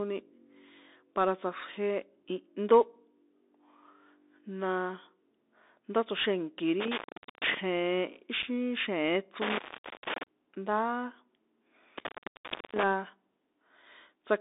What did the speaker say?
para tsaxrje ihndó, naa, ndá tsoxènki ri xje̱en íxi xje̱en chroni ndá la,